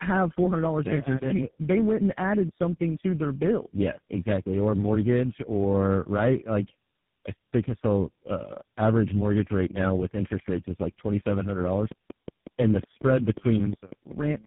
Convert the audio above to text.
have four hundred dollars extra. They went and added something to their bill. Yeah, exactly. Or mortgage, or right, like I think I saw uh, average mortgage rate now with interest rates is like twenty seven hundred dollars and the spread between rent